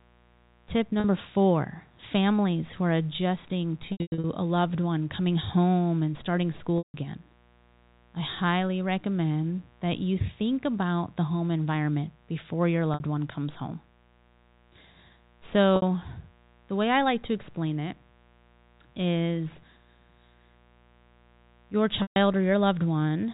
Tip number four families who are adjusting to a loved one coming home and starting school again. I highly recommend that you think about the home environment before your loved one comes home. So, the way I like to explain it is your child or your loved one,